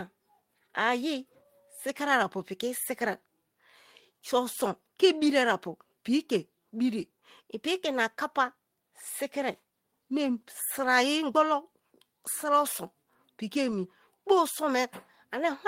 ayi sikirie apu piki sikirie, ja oson ke birie apu piki ke birie, i piki ke ina kapa sikirie, mie sira ayi ingbolu sira oson piki emi kpo oson ane